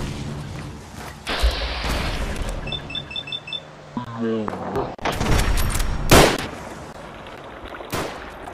음.